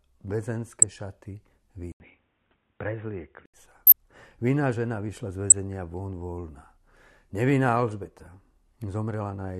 väzenské šaty, viny. Prezliekli sa. Vinná žena vyšla z väzenia von voľná. Nevinná Alžbeta zomrela na